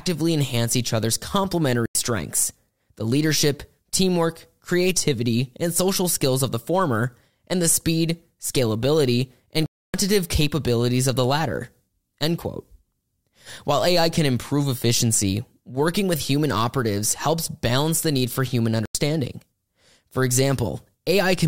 actively enhance each other's complementary strengths the leadership, teamwork, creativity, and social skills of the former, and the speed, scalability, and quantitative capabilities of the latter. End quote. While AI can improve efficiency, working with human operatives helps balance the need for human understanding. For example, AI can